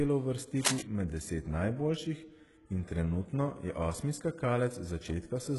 uvrstiti med deset najboljših in trenutno je osmi skakalec začetka